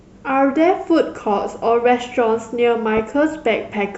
are there food courts or restaurants near Michaels Backpackers